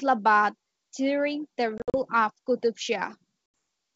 Edlabad during the rule of Qutub Shahis.